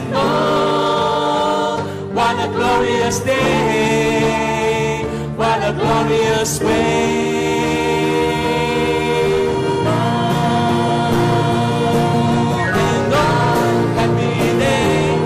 oh what a glorious day what a glorious way